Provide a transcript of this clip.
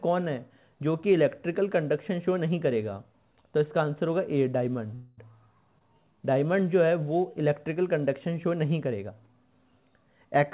कौन है जो कि इलेक्ट्रिकल कंडक्शन शो नहीं करेगा तो इसका आंसर होगा ए डायमंड डायमंड जो है वो इलेक्ट्रिकल कंडक्शन शो नहीं करेगा